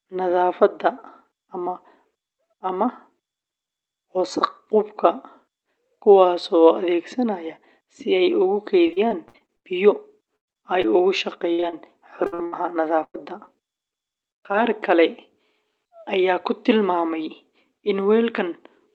nadaafadda ama wasakh-qubka kuwaasoo adeegsanaya si ay ugu kaydiyaan biyo ay ugu shaqeeyaan xarumaha nadaafadda. Qaar kale ayaa ku tilmaamay in weelkan